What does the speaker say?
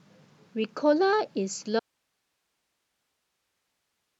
Ricola IS loved